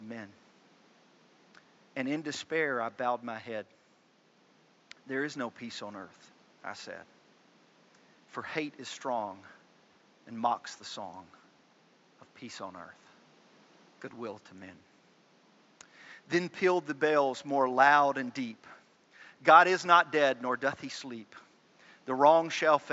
men. And in despair, I bowed my head. There is no peace on earth I said. For hate is strong and mocks the song of peace on earth, goodwill to men. Then pealed the bells more loud and deep. God is not dead, nor doth he sleep. The wrong shall